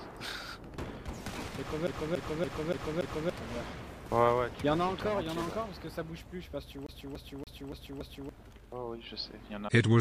Fais cover, ouais, ouais. Il y en a encore, il y en a encore parce que ça bouge plus, je sais pas si tu vois Oh oui, je sais, il y en a. It was